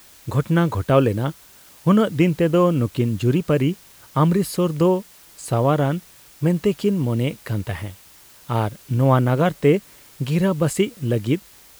ᱜᱷᱚᱴᱚᱱᱟ ᱜᱷᱚᱴᱟᱣ ᱞᱮᱱᱟ, ᱩᱱᱟᱹᱜ ᱫᱤᱱ ᱛᱮᱫᱚ ᱱᱩᱠᱤᱱ ᱡᱩᱨᱤ ᱯᱟᱹᱨᱤ ᱚᱢᱨᱤᱛᱥᱚᱨ ᱫᱚ ᱥᱟᱣᱟᱨ ᱟᱱ ᱢᱮᱱᱛᱮ ᱠᱤᱱ ᱢᱚᱱᱮᱭᱮᱫ ᱠᱟᱱ ᱛᱟᱸᱦᱮ ᱟᱨ ᱱᱚᱭᱟᱹ ᱱᱟᱜᱟᱨ ᱜᱮ ᱜᱤᱨᱟᱹᱵᱟᱥᱤᱜ ᱞᱟᱹᱜᱤᱫ